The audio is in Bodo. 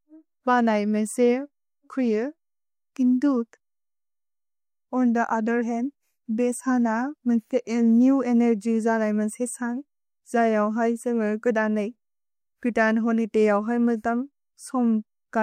बले मेसे कुय किन्दुत्। ओन्द अदेर् हेन् बेशन मिन्ते इन् नेव् एनेर्ग्य् सनै मेन्से सन् जय औहए सेम् एब कुदन ए। कुदन होनि ते औहए मुदम् सोम्